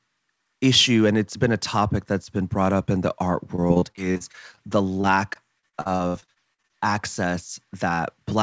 issue, and it's been a topic that's been brought up in the art world, is the lack of access that